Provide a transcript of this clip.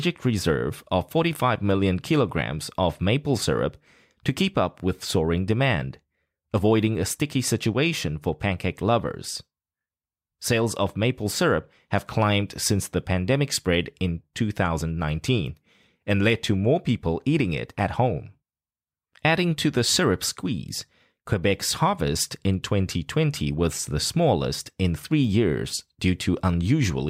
reserve of 45 million kilograms of maple syrup to keep up with soaring demand, avoiding a sticky situation for pancake lovers. Sales of maple syrup have climbed since the pandemic spread in 2019 and led to more people eating it at home. Adding to the syrup squeeze, Quebec's harvest in 2020 was the smallest in three years due to unusually